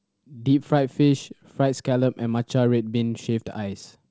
deep fried fish Fried Scallop and matcha red bean shaved ice